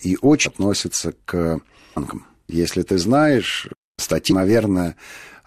и очень относятся к приманкам. Если ты знаешь статистику, наверное,